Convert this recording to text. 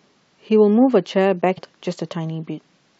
he will move a chair back forth just a tiny bit